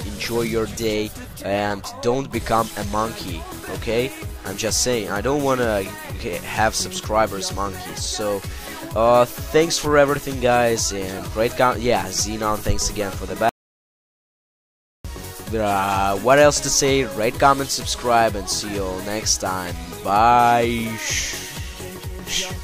enjoy your day, and don't become a monkey, okay? I'm just saying, I don't wanna have subscribers monkeys, so uh, thanks for everything, guys, and great count. Yeah, Xenon, thanks again for the battle, Uh, what else to say? Rate, comment, subscribe, and see you all next time. Bye.